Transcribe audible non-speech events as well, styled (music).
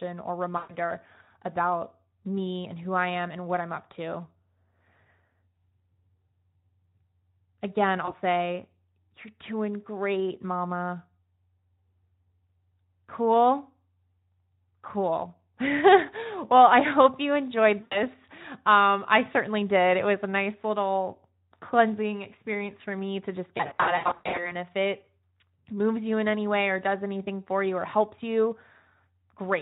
or reminder about me and who I am and what I'm up to. Again, I'll say, You're doing great, mama. Cool. Cool. (laughs) well, I hope you enjoyed this. Um, I certainly did. It was a nice little cleansing experience for me to just get that out there. And if it moves you in any way or does anything for you or helps you,